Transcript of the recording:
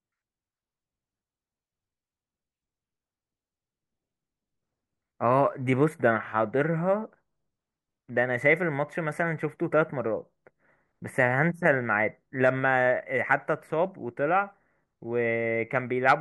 اه دي بص ده انا حاضرها ده انا شايف الماتش مثلا شفته ثلاث مرات بس هنسى الميعاد لما حتى اتصاب وطلع وكان بيلعبوا